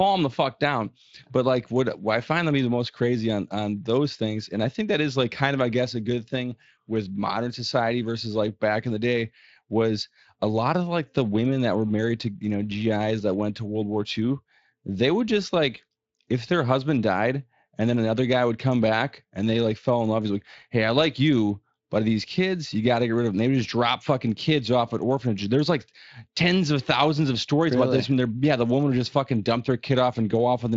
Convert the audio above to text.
calm the fuck down. But like, what, what I find to be the most crazy on on those things, and I think that is like kind of, I guess, a good thing with modern society versus like back in the day was a lot of like the women that were married to you know GIs that went to World War II. They would just like if their husband died and then another guy would come back and they like fell in love. He's like, hey, I like you, but these kids, you got to get rid of them. They just drop fucking kids off at orphanages. There's like tens of thousands of stories really? about this. When they're, yeah, the woman would just fucking dump their kid off and go off with a